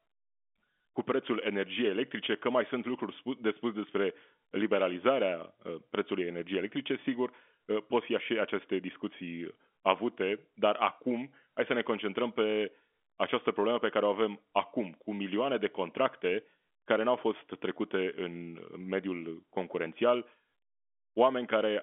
cu prețul energiei electrice, că mai sunt lucruri de spus despre liberalizarea uh, prețului energiei electrice, sigur, uh, pot fi și aceste discuții avute, dar acum hai să ne concentrăm pe această problemă pe care o avem acum, cu milioane de contracte care n-au fost trecute în mediul concurențial, oameni care